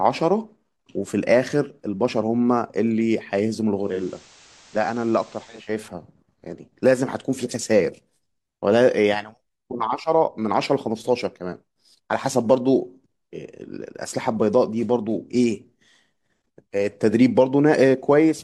عشرة وفي الآخر البشر هما اللي هيهزموا الغوريلا ده أنا اللي أكتر حاجة شايفها يعني لازم هتكون في خسائر ولا يعني من 10 من 10 ل 15 كمان على حسب برضو آه، ال- الأسلحة البيضاء دي برضو إيه إيه، التدريب برضو نا- إيه، كويس